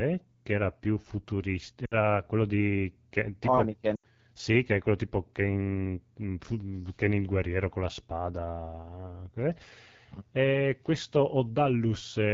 che era più futurista, era quello di... Che, tipo... Sì, che è quello tipo Ken, mm, Ken il guerriero con la spada. Eh? E eh, questo Odallus